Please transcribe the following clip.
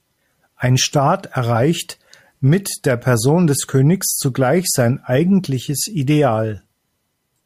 Ein Staat erreicht mit der Person des Königs zugleich sein eigentliches Ideal.